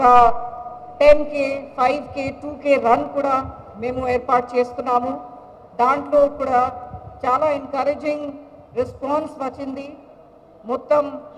ten K five K two K run కూడా మేము ఏర్పాటు చేస్తున్నాము దాంట్లో కూడా చాలా ఎంకరేజింగ్ రెస్పాన్స్ వచ్చింది మొత్తం